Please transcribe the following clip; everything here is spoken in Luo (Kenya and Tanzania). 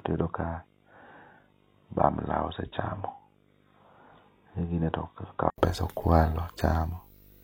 tiyudo ka bam lawu osechamo. Igine to okawo pesa okwalo ochamo,